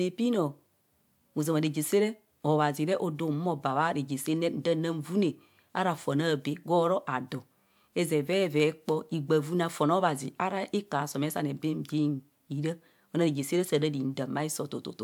repin ozoma rejesere obhazire odor un humor opa bhare jesene inta nda nvune ara fon abe gworo odo eje ve kpor higba vunne a'fon obhazi ara ikor asommesanne benbene irs ona reje sem sahara rindam bha hisi tutu